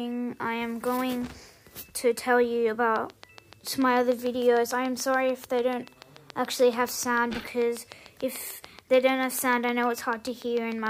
loading, I am going to tell you about to my other videos. I am sorry if they don't actually have sound, because if they don't have sound. I know it's hard to hear in my